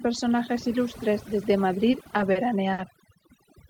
personajes ilustres desde Madrid a veranear.